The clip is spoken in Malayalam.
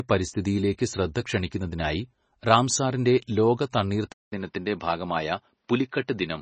പരിസ്ഥിതിയിലേക്ക് ശ്രദ്ധ ക്ഷണിക്കുന്നതിനായി റാംസാറിന്റെ ലോക തണ്ണീർത്തട ദിനത്തിന്റെ ഭാഗമായ പുലിക്കട്ട് ദിനം